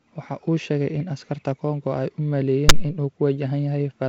waxa uu sheegay in askarta Kongo ay u maleeyeen in ay ku wajahan yihiin